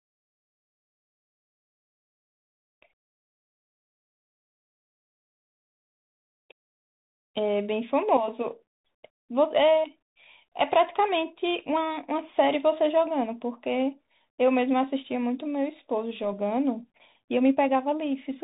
É bem famoso. Vo- É, é praticamente uma, uma série você jogando, porque eu mesma assistia muito meu esposo jogando e eu me pegava ali, fissurada,